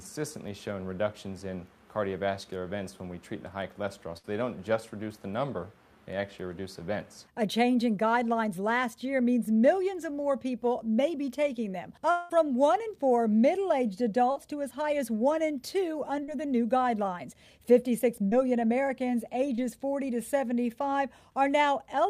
consistently shown reductions in cardiovascular events when we treat the high cholesterol. So they don't just reduce the number, they actually reduce events. A change in guidelines last year means millions of more people may be taking them, up from one in four middle aged adults to as high as one in two under the new guidelines. 56 million Americans ages 40 to 75 are now